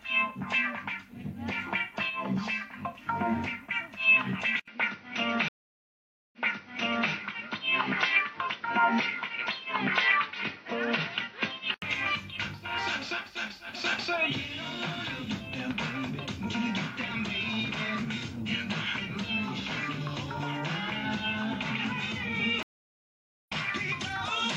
Hey!